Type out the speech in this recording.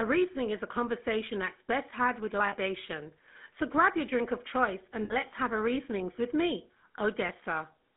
reasoning is a conversation that's best had with libation. So grab your drink of choice and let's have a reasonings with me, Odessa.